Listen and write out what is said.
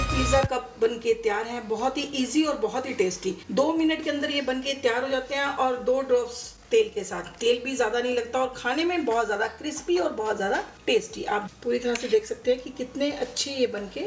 pizza cup बन के तैयार है बहुत ही इजी और बहुत ही टेस्टी दो मिनट के अंदर ये बन के तैयार हो जाते हैं और दो ड्रॉप्स तेल के साथ तेल भी ज़्यादा नहीं लगता और खाने में बहुत ज़्यादा क्रिस्पी और बहुत ज़्यादा टेस्टी आप पूरी तरह से देख सकते हैं कि कितने अच्छे ये बन के